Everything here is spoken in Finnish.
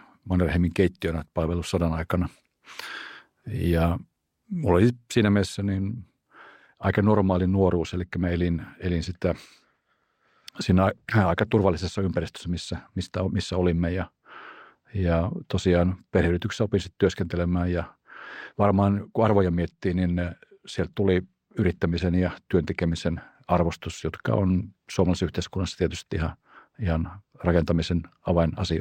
Mannerheimin keittiönä palvelus sodan aikana. Ja mulla oli siinä mielessä niin aika normaali nuoruus, eli mä elin, elin sitä siinä aika turvallisessa ympäristössä, missä, mistä, missä olimme. Ja, ja tosiaan perheyrityksessä opin sitten työskentelemään ja varmaan kun arvoja miettii, niin äh, sieltä tuli yrittämisen ja työntekemisen arvostus, jotka on suomalaisessa yhteiskunnassa tietysti ihan, ihan rakentamisen avainasioita.